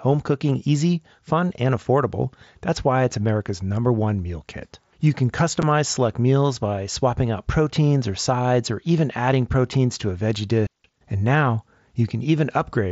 home cooking easy, fun, and affordable. That's why it's America's number one meal kit. You can customize select meals by swapping out proteins or sides or even adding proteins to a veggie dish. And now, you can even upgrade